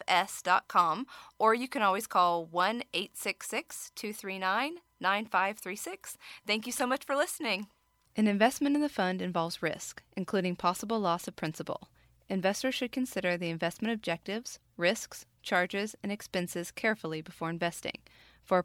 etfs.com, or you can always call 1 866 239 9536. Thank you so much for listening. An investment in the fund involves risk, including possible loss of principal. Investors should consider the investment objectives, risks, charges, and expenses carefully before investing. For a